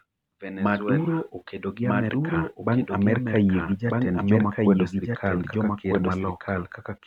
Venezuela: Maduro okedo gi Amerka bang' Amerka yie gi jatend joma kwedo sirkal kaka